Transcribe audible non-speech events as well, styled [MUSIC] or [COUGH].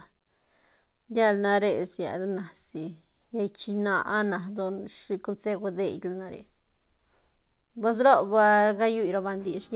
llela nare sied na si llai china na don shi conseuj ideila na re pues roc ba callui [NOISE] ra banga dich